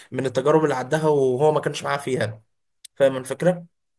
من التجارب اللي عداها وهو ما كانش معاه فيها فاهم الفكرة؟